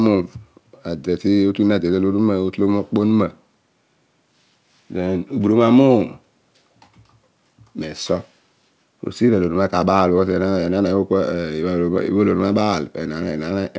amuum otol adintu otugh uneen ta aloor onuma ootologhom okpo onuma. oburuom amuum maso osigha aloor ouuma kabaal because enaan aghol kua aloor onuma abaa kezobho